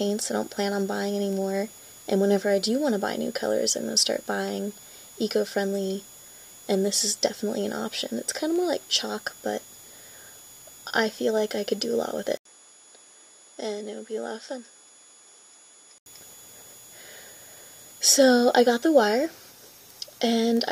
paints. I don't plan on buying any more. And whenever I do want to buy new colors, I'm going to start buying eco-friendly and this is definitely an option. It's kind of more like chalk, but I feel like I could do a lot with it, and it would be a lot of fun. So I got the wire, and